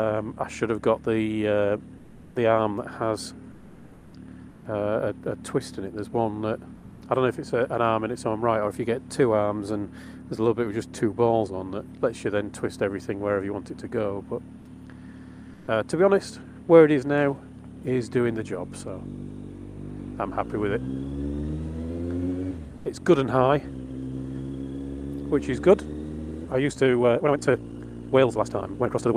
um, I should have got the uh, the arm that has uh, a, a, twist in it. There's one that I don't know if it's a, an arm in its own right, or if you get two arms and there's a little bit with just two balls on that lets you then twist everything wherever you want it to go. But uh, to be honest, where it is now is doing the job, so I'm happy with it. It's good and high, which is good. I used to, uh, when I went to Wales last time, went across to the world to see